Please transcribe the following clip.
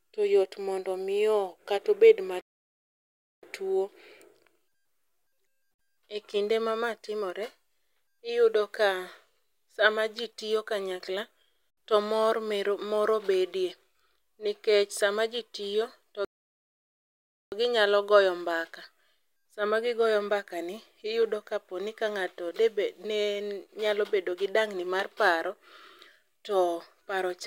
to yot mondo mi kata obed matuo.E kinde ma ma timore, iyudo ka, sama jii tiyo kanyakla, to mor moro bedie nikech sama jii tiyo, to ginyalo goyo mbaka. Sama gigoyo mbakani, iyudo ka poni ka ng'ato de bed ni en, nyalo bedo gi dang'ni mar paro, to paro